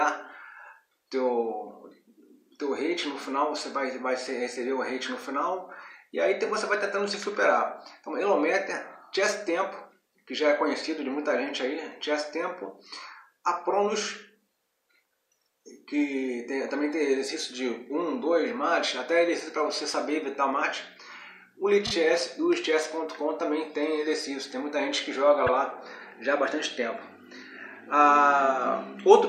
teu, teu rate no final, você vai, vai receber o rate no final, e aí você vai tentando se superar. Então, Elometer, Chess Tempo, que já é conhecido de muita gente aí, Chess Tempo, a Apronos que tem, também tem exercício de um, dois mates, até exercício para você saber evitar mate. O LeadChess e o chess.com também tem exercício, tem muita gente que joga lá já há bastante tempo. Ah,